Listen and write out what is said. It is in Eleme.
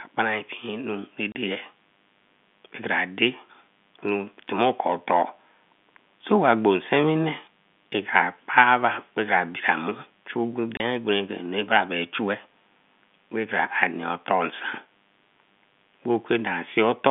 paran pee anu rah deye. Tinkere adey timoko tor. Sowabo nsewine, oka baramu dein ba bae chuwe re kara ame otor nsan reke nah see otor